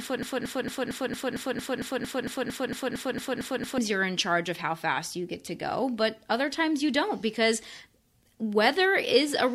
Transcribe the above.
you're in charge of how fast you get to go, but other times you don't because weather is a